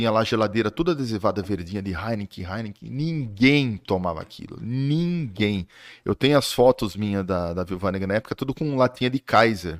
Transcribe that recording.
lá geladeira toda adesivada verdinha de Heineken, Heineken. Ninguém tomava aquilo. Ninguém. Eu tenho as fotos minhas da, da Viúva Negra na época, tudo com latinha de Kaiser.